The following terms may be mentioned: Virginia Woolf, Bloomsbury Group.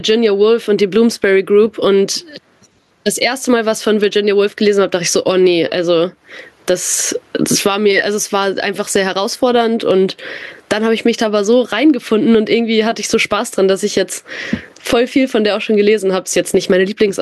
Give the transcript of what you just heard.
Virginia Woolf und die Bloomsbury Group. Und das erste Mal, was von Virginia Woolf gelesen habe, dachte ich so, oh nee, also das, das war mir, also es war einfach sehr herausfordernd und dann habe ich mich da aber so reingefunden und irgendwie hatte ich so Spaß dran, dass ich jetzt voll viel von der auch schon gelesen habe. Ist jetzt nicht meine Lieblingsautorin,